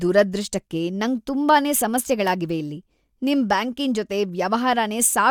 ದುರದೃಷ್ಟಕ್ಕೆ ನಂಗ್ ತುಂಬಾನೇ ಸಮಸ್ಯೆಗಳಾಗಿವೆ ಇಲ್ಲಿ, ನಿಮ್ ಬ್ಯಾಂಕಿನ್‌ ಜೊತೆ ವ್ಯವಹಾರನೇ ಸಾಕು